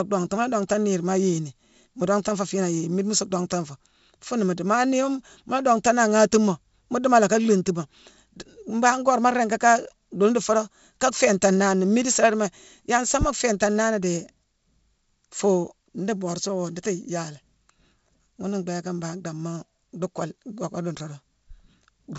dhongtu. Mu la dongtane niirma, a yééyeni, mu dongtan foo fiinangh ayééye, mmiide mu suu dongtan foo, fuuna mu. Maa niirma mu la dongtane a ghantimoo, mu diimo ala ka lhiintimo. Dii-mbangh goré ma ringi ka duunu dii foodo ka finghtaanani. Mmiide isaala dhiimo yaa nsaama finghtaanani dii fuu ndii boorsi woo ndiiti yaa léé. Ghuuna mbhééké mbangh dhamma dhii kooléyé-dhocka dii nroodo,